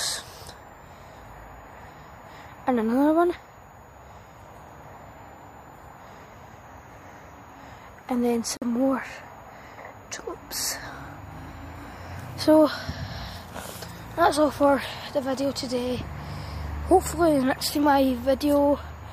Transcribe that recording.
And another one. and then some more tulips. So that's all for the video today. Hopefully next to my video